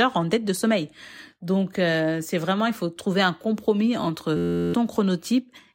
l'heure, en dette de sommeil. Donc, euh, c'est vraiment, il faut trouver un compromis entre ton chronotype